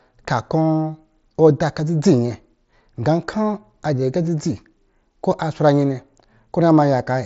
ka kɔ̄ da oka dzidzi nyɛ gā kɔ̄ adɔ agā dzidiz kɔ̄ a swara nyɛ nnɛ kɔ̄ na ma yaka